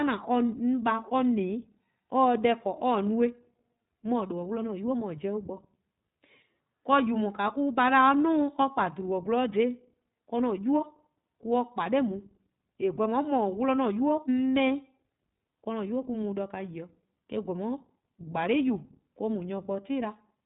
:naa, 'on :baa' or ne, or se deh 'ble or 'ye no, 'mor :duh' :or 'wluh-a 'an 'nynuu' 'mor :due pobo 'o on 'bhun-dih. :yeh :dao' mo-: on :baa' 'da or 'duo: 'o or 'kpa dha :dhlubor: :gwlor dha :daa, 'an-a' 'nynuu: mo-: or kpa 'de nao' eh gweh :ka 'on ;mor :or 'wluh-a 'nynuu: 'on 'meh, 'an 'nynuu: mor :an mu de-ka' yi-' :eh gweh :ka 'yu 'sluh or-: mu nnyor bo 'ti 'da,